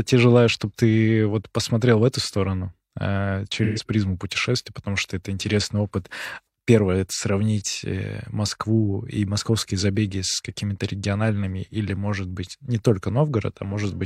тебе желаю, чтобы ты вот посмотрел в эту сторону э, через призму путешествия, потому что это интересный опыт. Первое — это сравнить э, Москву и московские забеги с какими-то региональными или, может быть, не только Новгород, а, может быть,